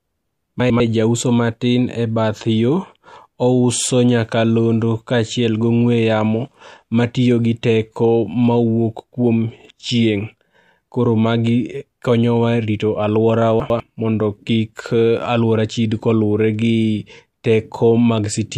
Mae jauso matin e bath yo ouso nyakalondo ka achiel gi ong'ue yamo matiyo gi teko mawuok kuom chieng',koro magi konyowa e rito aluorawa mondo kik aluora chid koluwore gi teko mar sitima